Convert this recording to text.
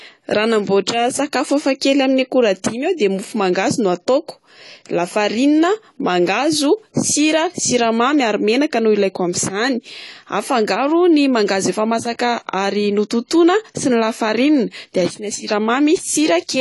Raha anamboatra sakafo hafa kely amin'ny akora dimy aho de mofo mangahazo no ataoko: lafarinina, mangahazo, sira, siramamy, ary menaka no ilaiko amin'izany. Afangaro ny mangahazo efa masaka ary nototoina sy ny lafarinina de asiana siramamy sy sira kely